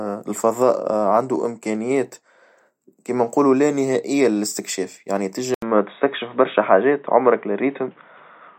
الفظاء عندو إمكانيات، كيما نقولو لا نهائيًا للاستكشاف يعني تنجم تستكشف برشا حاجات عمرك لاريتهم